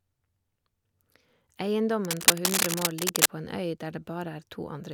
Eiendommen på 100 mål ligger på en øy, der det bare er to andre